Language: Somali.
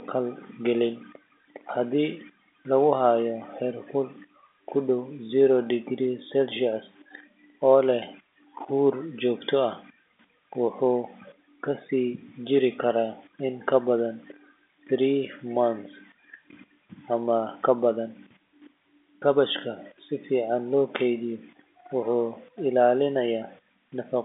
khalkhal gelin. Haddii lagu hayo heerkul ku dhow zero degrees Celsius oo leh huur joogto ah, wuxuu ka sii jiri karaa ilaa three months ama ka badan. Kaabashka si fiican loo keydiyo wuxuu ilaalinayaa